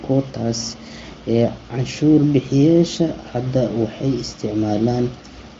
quarters ee canshuur bixiyeyaasha hadda waxay isticmaalaan